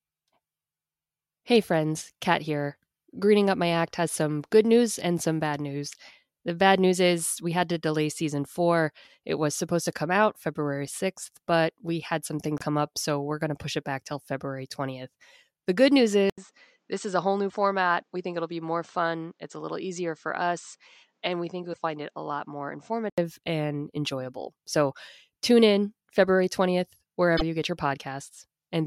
Hey friends, Kat here. Greening Up My Act has some good news and some bad news. The bad news is we had to delay season four. It was supposed to come out February 6th, but we had some things come up, so we're going to push it back till February 20th. The good news is this is a whole new format. We think it'll be more fun, it's a little easier for us, and we think you'll find it a lot more informative and enjoyable. So tune in February 20th, wherever you get your podcasts, and